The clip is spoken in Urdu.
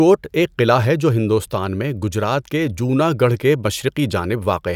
ایک قلعہ ہے جو ہندوستان میں گجرات کے جوناگڑھ کے مشرقی جانب واقع